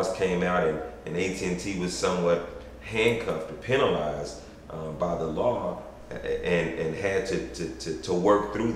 came out and, and AT&T was somewhat handcuffed or penalized um, by the law and, and had to, to, to, to work through